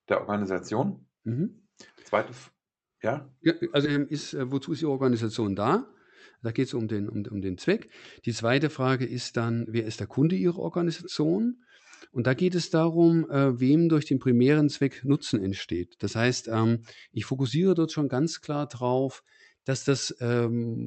der Organisation? Mhm. Zweite ja? ja also ähm, ist, äh, wozu ist Ihre Organisation da? Da geht es um den, um, um den Zweck. Die zweite Frage ist dann, wer ist der Kunde Ihrer Organisation? Und da geht es darum, äh, wem durch den primären Zweck Nutzen entsteht. Das heißt, ähm, ich fokussiere dort schon ganz klar drauf, dass das, ähm,